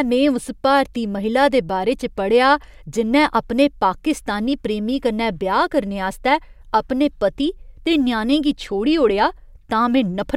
में उस भारती महिला दे बारे च पढ़ेआ जि'न्नै अपने पाकिस्तानी प्रेमी कन्नै ब्याह् करने आस्तै अपने पति ते ञ्याणें गी छोड़ी ओड़ेआ तां में